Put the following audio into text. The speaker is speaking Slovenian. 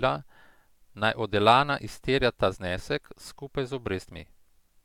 naj od Elana izterja ta znesek skupaj z obrestmi.